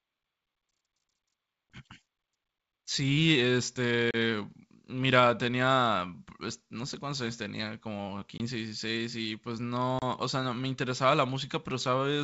Sí, este, mira, tenía, pues, no sé cuántos años tenía, como 15, dieciséis y pues no, o sea, no, me interesaba la música, pero sabes,